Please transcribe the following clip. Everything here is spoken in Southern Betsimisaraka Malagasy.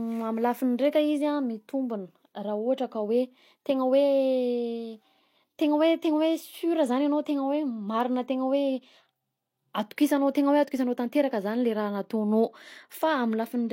amin'ny lafiny raika izy a mitombina, raha ohatra ka hoe, tegna hoe tegna hoe tegna hoe sure zagny anao, tegna hoe marigna tegna hoe atokisanao tegna hoe atokisanao tanteraka zany le raha nataonao, fa amin'ny lafiny